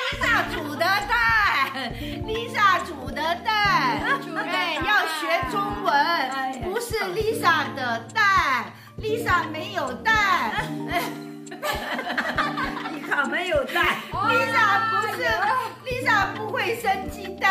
Lisa 的蛋，Lisa 没有蛋，你看没有蛋，Lisa 不是，Lisa 不会生鸡